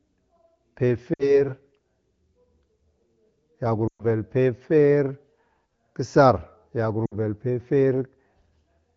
pe feer. yagurum vel pe feer ga̱ sar, yagurum vel pe feer,